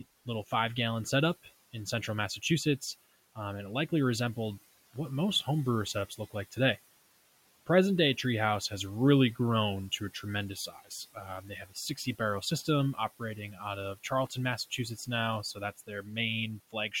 little five gallon setup in central Massachusetts, um, and it likely resembled what most homebrewer setups look like today present day treehouse has really grown to a tremendous size. Um, they have a 60 barrel system operating out of Charlton, Massachusetts now, so that's their main flagship